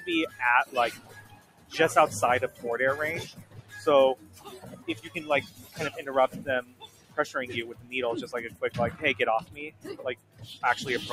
to be at, like, just outside of four air range, so if you can, like, kind of interrupt them pressuring you with the needle, just like a quick, like, hey, get off me, like, actually approach